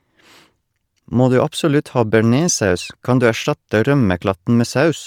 Må du absolutt ha bearnéssaus, kan du erstatte rømmeklatten med saus.